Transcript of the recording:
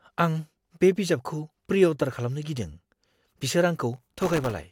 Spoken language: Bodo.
आं बे बिजाबखौ प्रि-अर्डार खालामनो गिदों, बिसोर आंखौ थगायबालाय?